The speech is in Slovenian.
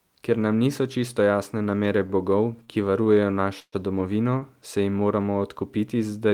Ker nam niso čisto jasne namere bogov, ki varujejo našo domovino, se jim moramo odkupiti z